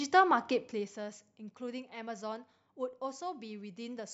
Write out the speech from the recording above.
digital market places including Amazon would also be within the